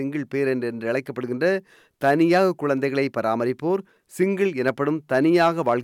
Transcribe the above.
single parent என்று அழைக்கப்படுகின்ற தனியாக குழந்தைகளை பராமரிப்போர் சிங்கிள் எனப்படும் தனியாக